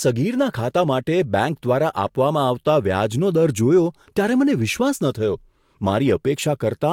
સગીરના ખાતા માટે બેંક દ્વારા આપવામાં આવતા વ્યાજનો દર જોયો ત્યારે મને વિશ્વાસ ન થયો! મારી અપેક્ષા કરતાં